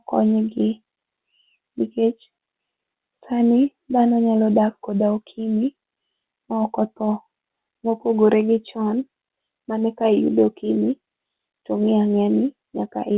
okonygi nikech sani dhano nyalo dak koda okimi maok otho mopogore gi chon mane ka iyudo okimi to ong'e ang'eyani nyaka